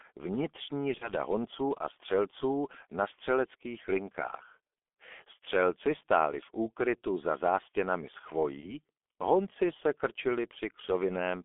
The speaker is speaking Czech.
vnitřní řada honců a střelců na střeleckých linkách. Střelci stáli v úkrytu za zástěnami schvojí, chvojí, honci se krčili při křoviném